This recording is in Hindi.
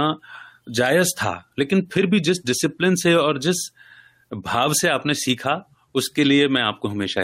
जायज था लेकिन फिर भी जिस डिसिप्लिन से और जिस भाव से आपने सीखा उसके लिए मैं आपको हमेशा